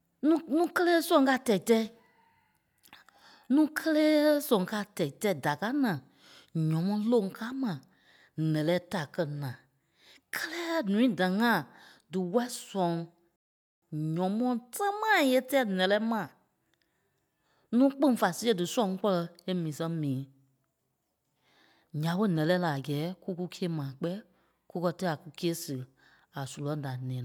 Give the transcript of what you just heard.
Nú- nú kélee sɔŋ káa tɛi tɛi. Nú kélee sɔŋ káa tɛi tɛi, da ká na, ǹyɔ́mɔ loŋ ká ma, ǹɛ́lɛɛ da kɛ́ na. Kɛ́lɛɛ ǹúui da ŋa dí wɔ̂i sɔŋ ǹyɔmɔɔ támaai é tɛ́ɛ ǹɛ́lɛɛ ma. Nú kpîŋ fa see dí sɔŋ kɔlɛ é mii sɛŋ mii. Ǹya ɓé ǹɛ́lɛɛi la a gɛ́ɛ kú kúkîe ma kpɛ́ɛ, kú kɛ́ tela kúkîe siɣe a surɔ̂ŋ da nɛnî.